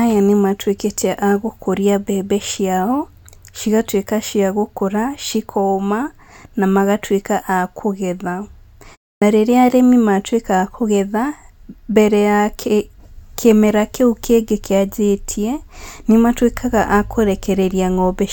aya nĩmatwĩkĩte agũkũria mbembe ciao, cigatwĩka cia gũkũra, cikoma, na magatwĩka a kũgetha, na rĩrĩa arĩmi matwĩka a kũgetha, mbere ya kĩ kĩmera kĩu kĩngĩ kĩanjĩtie, nĩmatwĩkaga a kũrekereria ng'ombe